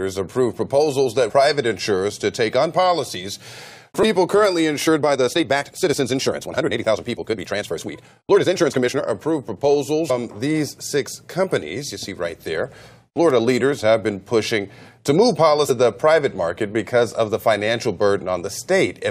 approved proposals that private insurers to take on policies from people currently insured by the state-backed Citizens Insurance. 180,000 people could be transferred this week. Florida's insurance commissioner approved proposals from these six companies, you see right there. Florida leaders have been pushing to move policies the private market because of the financial burden on the state if